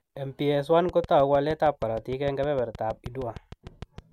MPS 1 kotau waletab korotik eng kebertab IDUA.